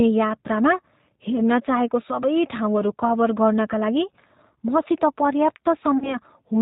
यात्रामा हेर्न चाहेको सबै ठाउँहरू कभर गर्नाका लागि मसित पर्याप्त समय